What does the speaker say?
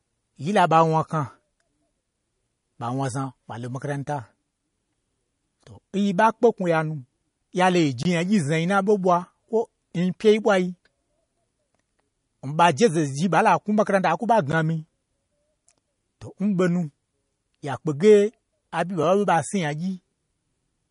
yi la ɓa wnakna, ɓa wnaza ɓa makaranta, to n yi ɓa kpe knwuya yalo yi je nyagyi znai n na ɓo ɓwa kwo n nyipyei ɓwai, n ɓa je ze zhi ɓala knwu n makaranta a kwu ɓa gnamii, to n ɓonu ya kpe ge aɓyi ɓa ɓa ɓe ɓa sni nyagyi,